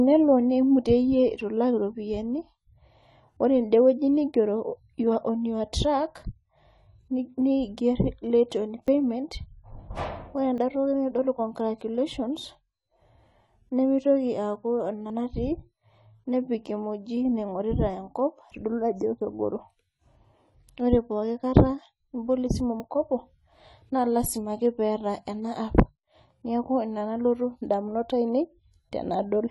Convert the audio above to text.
Enelo nimutieyie itu ilak iropiyiani, ore edewueji nigero you're on your track ,niger late on payment, ore enda toki naitodolu congratulations, nimitoki aku ina natii, nepik emoji naing'orita enkop, aitodolu ajo kegoro. Ore pooki kata nibol esimu e mkopo, na lasima ake peeta ena app. Neeku ina nalotu indamunot ainei, tenadol